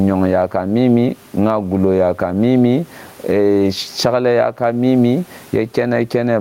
nyong manang ya gabne gogla ti nyong yakum meme gha gulo yaka kennan ken